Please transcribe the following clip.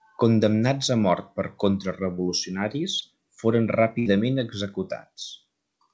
Condemnats a mort per contra-revolucionaris, foren ràpidament executats.